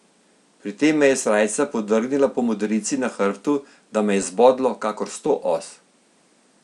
Pri tem me je srajca podrgnila po modrici na hrbtu, da me je zbodlo kakor sto os.